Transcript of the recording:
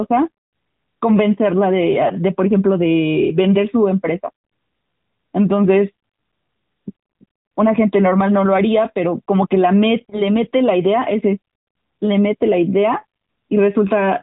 convencerla de, ah, de, por ejemplo, de vender su empresa. Entonces, una gente normal no lo haría, pero como que la met- le mete la idea, ese le mete la idea y resulta,